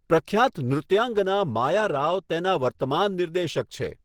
પ્રખ્યાત નૃત્યાંગનાં માયા રાવ તેના વર્તમાન નિર્દેશક છે.